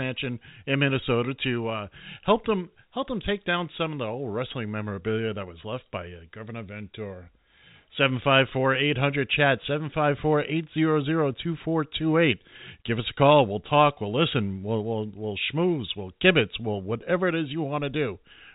mansion in Minnesota to uh, help them help them take down some of the old wrestling memorabilia that was left by uh, Governor Ventura. 754 800 chat, 754 800 2428. Give us a call. We'll talk. We'll listen. We'll, we'll, we'll schmooze. We'll kibitz. We'll whatever it is you want to do.